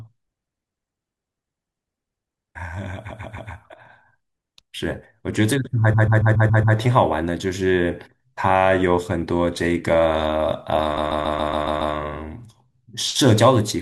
是，我觉得这个还挺好玩的，就是它有很多这个嗯社交的机